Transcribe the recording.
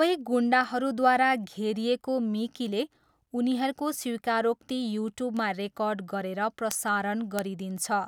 गुन्डाहरूद्वारा घेरिएको मिकीले उनीहरूको स्वीकारोक्ति युट्युबमा रेकर्ड गरेर प्रसारण गरिदिन्छ।